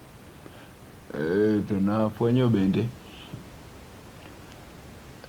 To ne afwenyo bende